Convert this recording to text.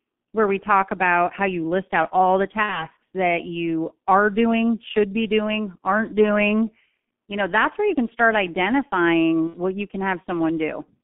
where we talk about how you list out all the tasks that you are doing, should be doing, aren't doing, you know, that's where you can start identifying what you can have someone do.